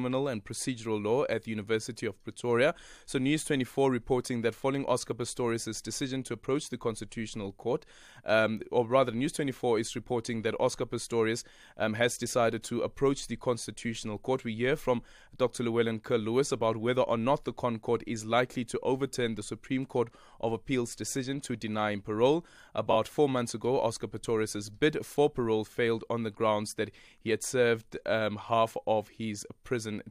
Criminal and Procedural Law at the University of Pretoria. So, News 24 reporting that following Oscar Pistorius' decision to approach the Constitutional Court, um, or rather, News 24 is reporting that Oscar Pistorius um, has decided to approach the Constitutional Court. We hear from Dr. Llewellyn Curlewis about whether or not the ConCourt is likely to overturn the Supreme Court of Appeal's decision to deny him parole. About four months ago, Oscar Pistorius's bid for parole failed on the grounds that he had served um, half of his prison